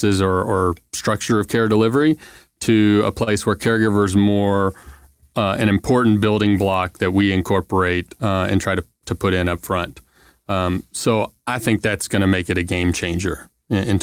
or, or structure of care delivery to a place where caregivers more – uh, an important building block that we incorporate uh, and try to, to put in up front. Um, so I think that's going to make it a game changer in, in,